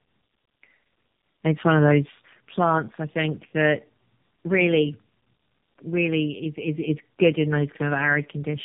It's one of those plants, I think, that really, really is is is good in those kind of arid conditions.